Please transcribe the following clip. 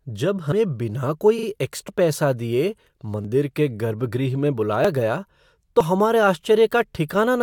जब हमें बिना कोई एक्स्ट्रा पैसा दिए मंदिर के गर्भगृह में बुलाया गाया तो हमारे आश्चर्य का ठिकाना न